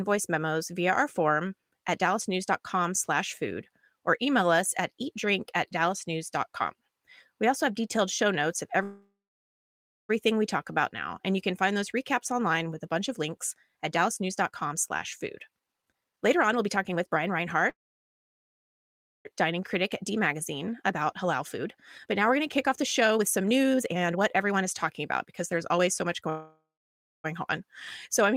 voice memos via our form at dallasnews.com slash food or email us at eatdrink at dallasnews.com. We also have detailed show notes of everything we talk about now, and you can find those recaps online with a bunch of links at dallasnews.com slash food. Later on, we'll be talking with Brian Reinhart, dining critic at D Magazine, about halal food. But now we're going to kick off the show with some news and what everyone is talking about because there's always so much going on. So I'm